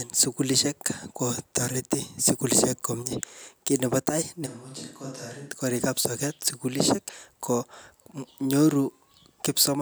en sukulishek kotoreti sukulishek komyee. Kit nebo tai neimuch kotoret korik ap soket sukulishek, ko nyoru